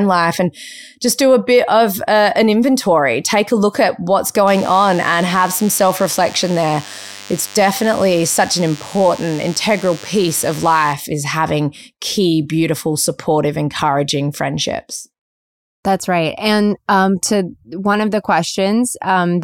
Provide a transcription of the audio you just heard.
life and just do a bit of uh, an inventory take a look at what's going on and have some self-reflection there it's definitely such an important integral piece of life is having key beautiful supportive encouraging friendships that's right. And um, to one of the questions um,